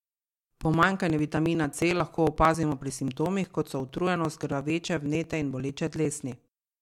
Pomanjkanje vitamina C lahko opazimo po simptomih, kot so utrujenost, krvaveče, vnete in boleče dlesni.